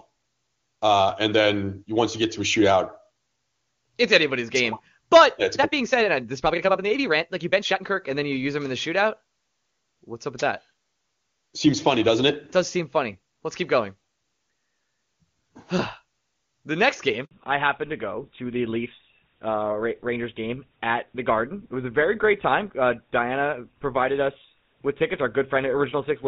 Uh, and then once you get to a shootout, it's anybody's game. But yeah, that cool. being said, and I, this is probably going to come up in the AV rant, like you bench Shattenkirk and then you use him in the shootout. What's up with that? Seems funny, doesn't it? it does seem funny. Let's keep going. the next game, I happened to go to the Leafs uh, Rangers game at the Garden. It was a very great time. Uh, Diana provided us with tickets, our good friend Original Six